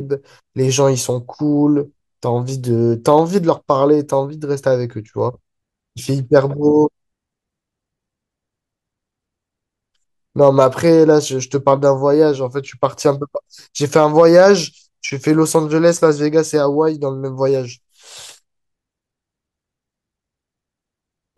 vibe. Les gens, ils sont cool. T'as envie de... T'as envie de leur parler. T'as envie de rester avec eux, tu vois. Il fait hyper beau. Non, mais après, là, je, je te parle d'un voyage. En fait, je suis parti un peu... par- J'ai fait un voyage. J'ai fait Los Angeles, Las Vegas et Hawaï dans le même voyage.